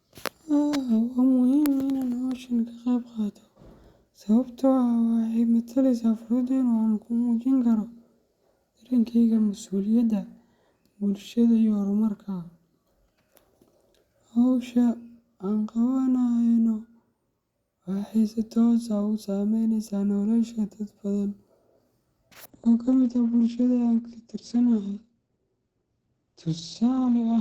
Wa muhim Ina hooshan kaqebqathatoh, sawabta oo eeh waxay mathaleysah Qoofka inu kumujin karoh, dangeyga masuliyada bulshada iyo hormarka hossha anqawanayo noh waxay si toos aah usameyneysah nolosha dadka oo daan oo kamit aah bulshada, tusale